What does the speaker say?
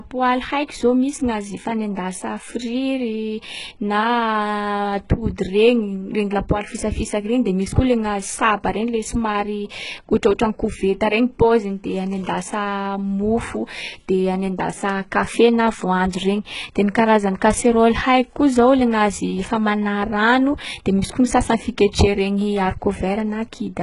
lapoaly haiko zao, misy gnazy fanendasa friry, na atody regny, regny lapoaly fisafisaky regny. De misy koa le gnazy saba regny le somary, ohatrohatran’ny koveta regny paoziny de anendasa mofo, de anendasa kafe na voanjo regny. De ny karazan’ny kaseraoly haiko koa zao le gnazy famana rano, de misy koa ny sasa fiketreha regny haricot vert na kida